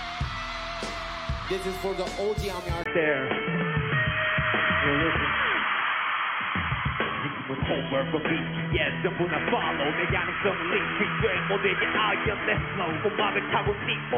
This is for the OG army out there. When Homer och BTS jag borde follow 내 가능성은 리치돼 모두에게 아연내 flow 고막을 타고 네